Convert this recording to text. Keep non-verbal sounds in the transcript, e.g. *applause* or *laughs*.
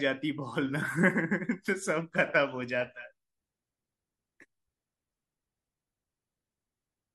जाती बॉल ना *laughs* तो सब खत्म हो जाता